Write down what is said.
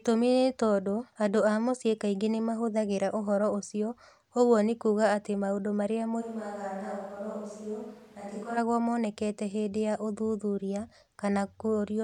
Gĩtũmi nĩ tondũ andũ a mũciĩ kaingĩ nĩ mahithagĩria ũhoro ũcio, ũguo nĩ kuuga atĩ maũndũ marĩa moimanaga na ũhoro ũcio matikoragwo monekete hĩndĩ ya ũthuthuria kana kũrio